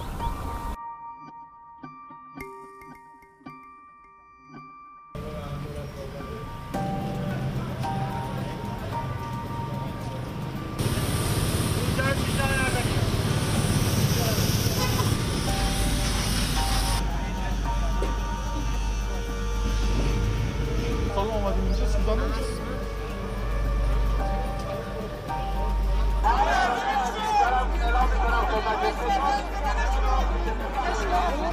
alamamadığınca Sudan'da mı